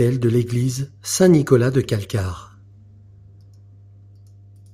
de l'église Saint-Nicolas de Kalkar.